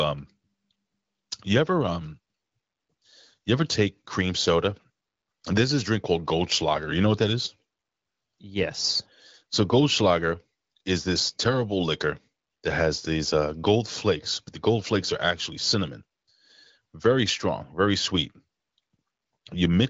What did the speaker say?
um, you ever um, you ever take cream soda? This there's this drink called Goldschlager. You know what that is? Yes. So Goldschlager is this terrible liquor that has these uh, gold flakes, but the gold flakes are actually cinnamon. Very strong, very sweet. You mix